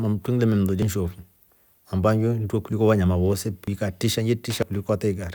mtwe ngime mlolye ni nshofu amabyo ni mtwre kuliko vanyama voose piu ikatisha yetisha kuliko hata ikari.